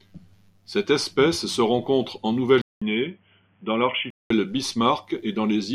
Cette espèce se rencontre en Nouvelle-Guinée, dans l'archipel Bismarck et dans les